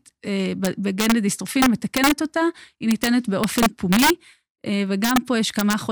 אה, בגן לדיסטרופין, מתקנת אותה, היא ניתנת באופן פומי, אה, וגם פה יש כמה חולים